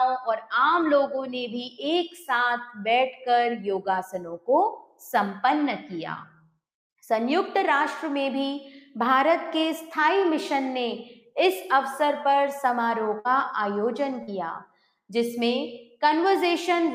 और आम लोगों ने भी एक साथ बैठकर योगासनों को संपन्न किया संयुक्त राष्ट्र में भी भारत के स्थायी मिशन ने इस अवसर पर समारोह का आयोजन किया जिसमें कन्वर्जेशन